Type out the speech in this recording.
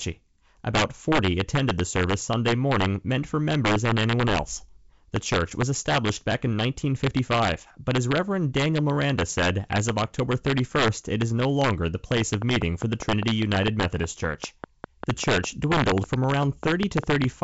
About 40 attended the service Sunday morning, meant for members and anyone else. The church was established back in 1955, but as Reverend Daniel Miranda said, as of October 31st, it is no longer the place of meeting for the Trinity United Methodist Church. The church dwindled from around 30 to 35